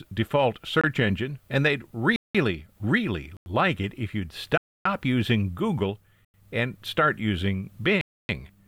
default search engine, and they'd really, really like it if you'd stop using Google and start using Bing.